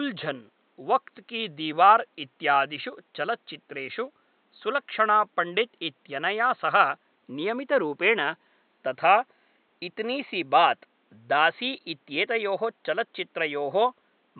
उल्झन्, वक्त् की दीवार् इत्यादिषु चलच्चित्रेषु सुलक्षणा पण्डित् इत्यनया सह नियमितरूपेण, तथा इतनी सी बात्, दासी इत्येतयोः चलच्चित्रयोः